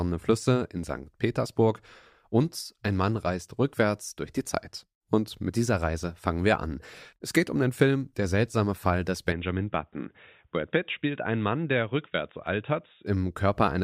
Flüsse in St. Petersburg und ein Mann reist rückwärts durch die Zeit. Und mit dieser Reise fangen wir an. Es geht um den Film Der seltsame Fall des Benjamin Button. Brad Pitt spielt einen Mann, der rückwärts altert, im Körper eines